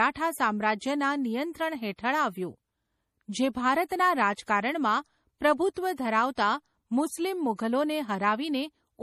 મરાઠા સામ્રાજ્યના નિયંત્રણ હેઠળ આવ્યું જે ભારતના રાજકારણમાં પ્રભુત્વ ધરાવતા મુસ્લિમ મુઘલોને હરાવીને